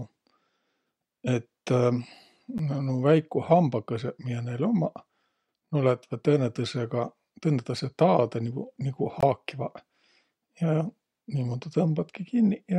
et nuuq väikuq hambagõsõq, miä näil ommaq, nuuq lätväq tõõnõtõõsõgaq, tõõnõtõõsõ taadõ niguq, niguq haakvaq. Ja niimuudu tõmbatki kinniq